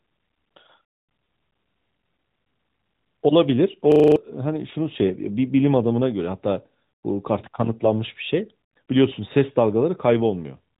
Olabilir. Orada hani şunu şey, bir bilim adamına göre hatta bu artık kanıtlanmış bir şey. Biliyorsun ses dalgaları kaybolmuyor.